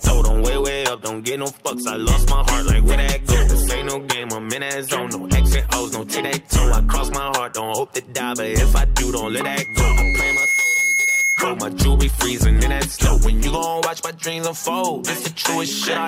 toe. Don't way way up, don't get no fucks. I lost my heart, like where that go? This ain't no minutes, don't no X and O's, no tic tac toe. I cross my heart, don't hope to die, but if I do, don't let that go. I pray my soul, don't get that cold. My jewelry freezing in that slow. When you gon' watch my dreams unfold, it's the truest shit I